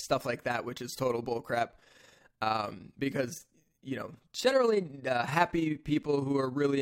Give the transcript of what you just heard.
stuff like that, which is total bullcrap. Um, because you know, generally uh, happy people who are really